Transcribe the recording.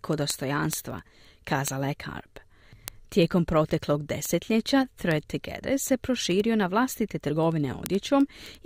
dostojanstva, kazala je Karp. Tijekom proteklog desetljeća Thread Together se proširio na vlastite trgovine odjećom